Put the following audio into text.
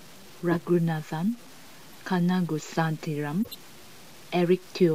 Ragunathar Kanagasuntheram Eric Teo